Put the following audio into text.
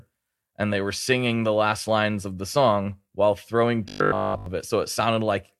and they were singing the last lines of the song while throwing dirt on top of it. So it sounded like